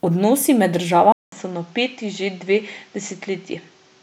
Odnosi med državama so napeti že dve desetletji.